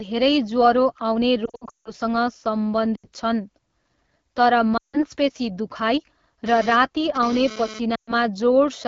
धेरै ज्वरो आउने रोगहरूसँग सम्बन्धित छन्, तर मांसपेसी दुखाइ र राती आउने पसिनामा जोडसहित